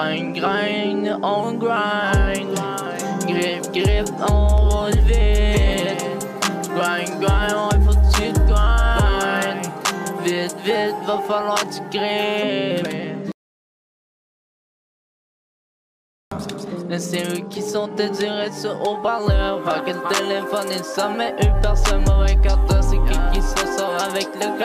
Grind, grind, on grind. grip grip on roule vite. Grind, grind, on faut que tu grind. Vite, vite, va falloir du tu Mais c'est eux qui sont tes sur haut-parleur. Pas que le téléphone et ça, mais eux personne mauvais C'est qui qui se sort avec le